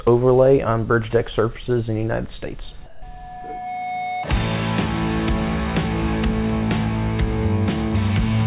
overlay on bridge deck surfaces in the United States.